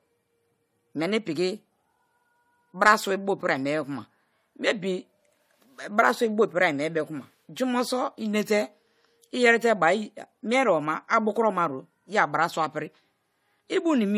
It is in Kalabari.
meni piki braswa beasua ibu piri mie be kuma jumo so ine te iyerite bia mie erebon abukuro maro ye̱ abiraswa apiri, ibunimi